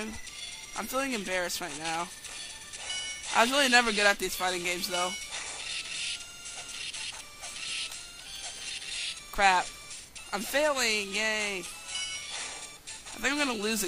I'm feeling embarrassed right now. I was really never good at these fighting games, though. Crap. I'm failing, yay. I think I'm gonna lose